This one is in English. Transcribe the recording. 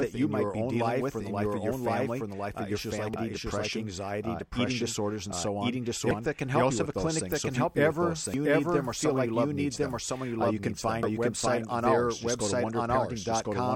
that you might be dealing with in your own life or in the life of your family, uh, issues like anxiety, depression, uh, eating disorders, and so on. They clinic that can help you with those things. So if you ever feel you need them or someone you love needs them, uh, you can find website on ours. Just go to wonderparenting.com